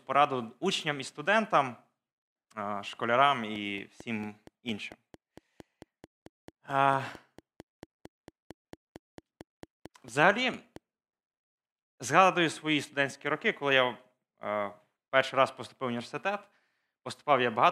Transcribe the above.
пораду учням і студентам, е, школярам і всім іншим. Е, взагалі, згадую свої студентські роки, коли я перший раз поступив в університет. Поступав я багато